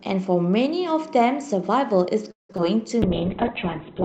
and for many of them survival is going to mean a transplant